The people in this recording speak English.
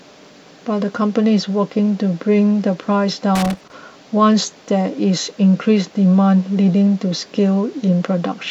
but the company is working to bring the price down once there is increased demand leading to scale in production